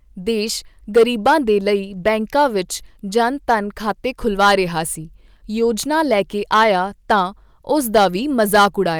ਦੇਸ਼ ਗ਼ਰੀਬਾਂ ਦੇ ਲਈ ਬੈਂਕਾਂ ਵਿੱਚ ਜਨਧਨ ਖਾਤੇ ਖੁਲਵਾ ਰਿਹਾ ਸੀ, ਯੋਜਨਾ ਲੈ ਕੇ ਆਇਆ ਤਾਂ ਉਸ ਦਾ ਵੀ ਮਜ਼ਾਕ ਉਡਾਇਆ।